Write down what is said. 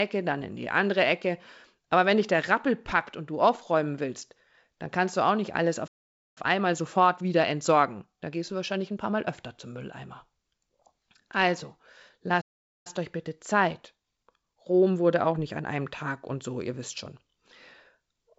Ecke, dann in die andere Ecke. Aber wenn dich der Rappel packt und du aufräumen willst, dann kannst du auch nicht alles auf einmal sofort wieder entsorgen. Da gehst du wahrscheinlich ein paar Mal öfter zum Mülleimer. Also, lasst euch bitte Zeit. Rom wurde auch nicht an einem Tag und so, ihr wisst schon.